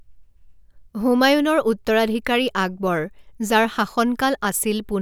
হুমায়ুনৰ উত্তৰাধিকাৰী আকবৰ যাৰ শাসনকাল আছিল